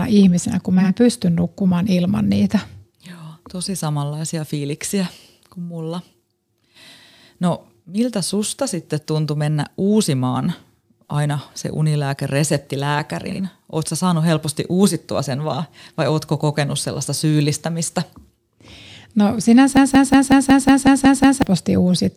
ihmisenä, kun mä en pysty nukkumaan ilman niitä. Joo, tosi samanlaisia fiiliksiä kuin mulla. No miltä susta sitten tuntui mennä uusimaan aina se unilääkeresepti lääkäriin? Oletko saanut helposti uusittua sen vaan, vai oletko kokenut sellaista syyllistämistä? No sinänsä helposti uusittua